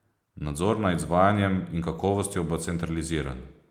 Nadzor nad izvajanjem in kakovostjo bo centraliziran.